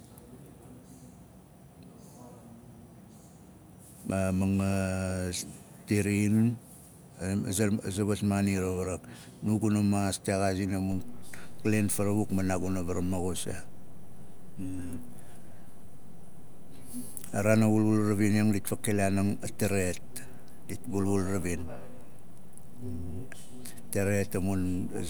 ma mangatirin aza aza wat maani rawarak nu guna maas texaazin a mun klen farawuk ma naaguna vara maxus aa a raan a wulwul ravining dit fakilaaning a tavet dit pulwul ravin taret a mun aza